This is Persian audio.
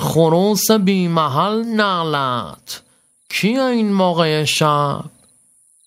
خروس بی محل نالت کیه این موقع شب؟